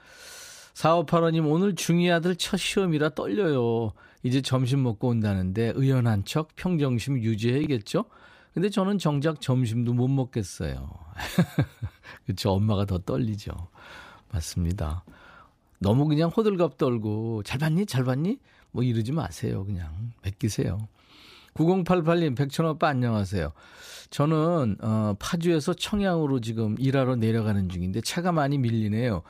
4585님, 오늘 중이 아들 첫 시험이라 떨려요. 이제 점심 먹고 온다는데 의연한 척 평정심 유지해야겠죠? 근데 저는 정작 점심도 못 먹겠어요. 그쵸, 엄마가 더 떨리죠. 맞습니다. 너무 그냥 호들갑 떨고 잘 봤니? 잘 봤니? 뭐 이러지 마세요. 그냥 맡기세요. 9088님, 백천오빠 안녕하세요. 저는 어, 파주에서 청양으로 지금 일하러 내려가는 중인데 차가 많이 밀리네요.